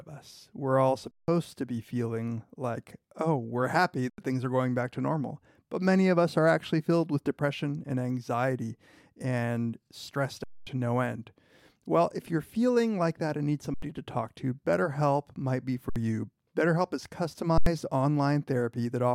of us. We're all supposed to be feeling like, oh, we're happy that things are going back to normal. But many of us are actually filled with depression and anxiety and stressed to no end. Well, if you're feeling like that and need somebody to talk to, BetterHelp might be for you. BetterHelp is customized online therapy that